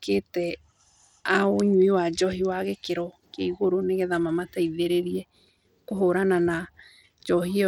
matuĩkĩte a ũnyui wa njohi wa gĩkĩro kĩa igũrũ nĩgetha mamateithĩrĩrie kũhũrana na njohi ĩyo